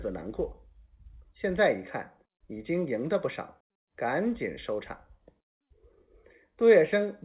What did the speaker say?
子难过。现在一看已经赢得不少，赶紧收场。杜月笙